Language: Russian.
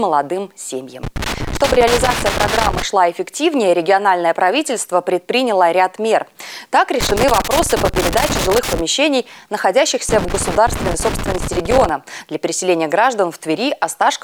молодым семьям. Чтобы реализация программы шла эффективнее, региональное правительство предприняло ряд мер. Так решены вопросы по передаче жилых помещений, находящихся в государственной собственности региона, для переселения граждан в Твери, Осташковском